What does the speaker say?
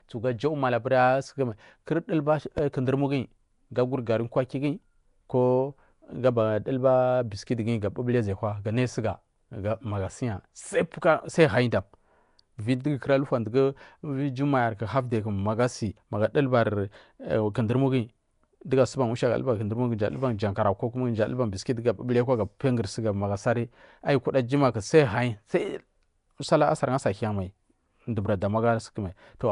Tsugu abra jau mala abra kul dulba kidurumu gre ga guri gari kwaki ko guyu gaba dulba biscuit guyi ga piya azikwa ga nayi sugar magu asiua sai hayi dam vivi duguu akura lufa dugu jumma halt day magu achilbari kudunumu giyi dugu asuba musha ga dulba kidommu guyi ko biscuit dugu bubulkwa ayukida jumma ku sai hayi sa sallah la asar jan asa hlan maim du bura damu agasukumai